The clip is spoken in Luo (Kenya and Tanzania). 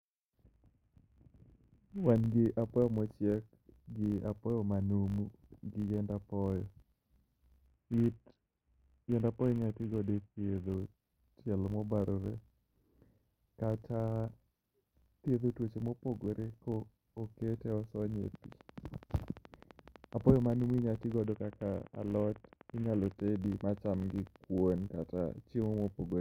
Wan gi apoyo mochiek gi apoyo manumu, gi yiend apoyo.. It yiend apoyo inyalo thiedho tielo mobarore kata thiedho tuoche mopogore kokete osonye epi. Apoyo manumu inyalo ti godo kaka alot, inyalo tede kaka alot , machame gi kuon, kata chiemo mopogore